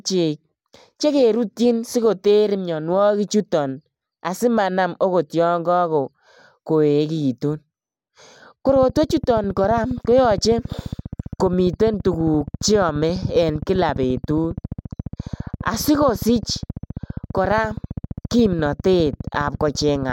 kerichek che kerutyin sigoter mianwogichuton asimanam agot yon kakoegitun. Korotwechuton kora koyoche komiten tuguk che ome en kila betut, sikosich kora kimnatet ab kochengat